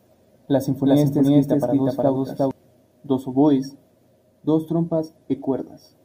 La sinfonía está escrita para dos flautas, dos oboes, dos trompas e cuerdas.